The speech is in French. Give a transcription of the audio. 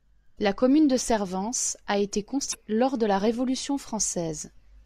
La commune de Servance a été constituée lors de la Révolution française.